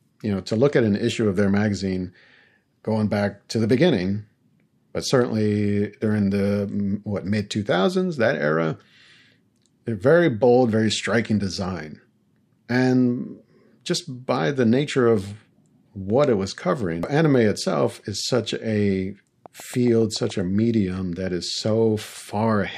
you know, to look at an issue of their magazine going back to the beginning, but certainly during the mm, what mid 2000s, that era, they're very bold, very striking design. And just by the nature of what it was covering, anime itself is such a field, such a medium that is so far